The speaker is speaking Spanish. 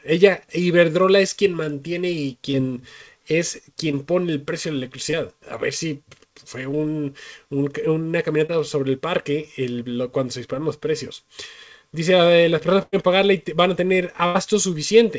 Ella, Iberdrola es quien mantiene y quien es quien pone el precio de la electricidad. A ver si fue un, una caminata sobre el parque el, cuando se disparan los precios. Dice, las personas pueden pagarla y van a tener abasto suficiente.